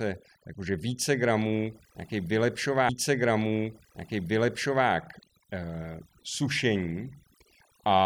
jakože více gramů, nějaký vylepšovák e, sušení